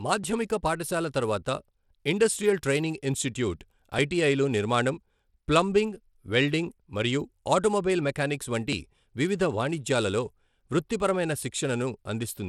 మాధ్యమిక పాఠశాల తర్వాత ఇండస్ట్రియల్ ట్రైనింగ్ ఇన్స్టిట్యూట్, ఐటిఐలు నిర్మాణం, ప్లంబింగ్, వెల్డింగ్ మరియు ఆటోమొబైల్ మెకానిక్స్ వంటి వివిధ వాణిజ్యాలలో వృత్తిపరమైన శిక్షణను అందిస్తుంది.